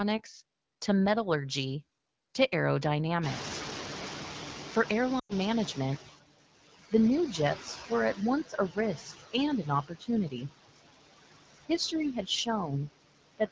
to metallurgy to aerodynamics. For airline management, the new jets were at once a risk and an opportunity. History had shown that